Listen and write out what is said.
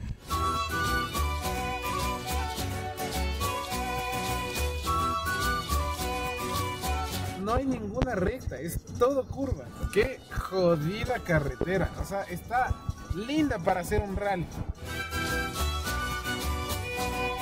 no hay ninguna recta, es todo curva. Qué jodida carretera. O sea, está linda para hacer un rally.